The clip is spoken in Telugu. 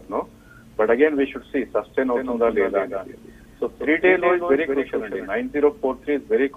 of now but again we should see sustain అవుతుందా లేదా అనేది so three day low is very crucial అండి nine zero four three is very